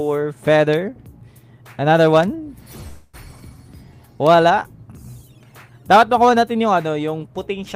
core feather. Another one. Wala. Dapat makuha natin yung ano, yung puting